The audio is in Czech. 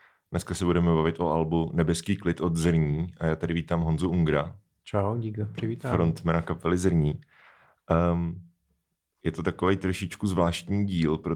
Dneska se budeme bavit o albu Nebeský klid od Zrní a já tady vítám Honzu Ungra. Čau, dík za přivítání. Frontmana kapely Zrní. Um, je to takový trošičku zvláštní díl,